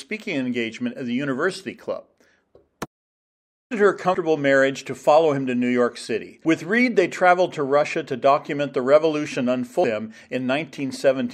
speaking engagement at the University Club her comfortable marriage to follow him to New York City. With Reed, they traveled to Russia to document the revolution unfolding them in 1917,